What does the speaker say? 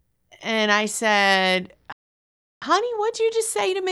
And I said, Honey, what'd you just say to me?